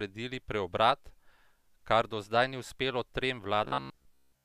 naredili preobrat, kar do zdaj ni uspelo trem vladam?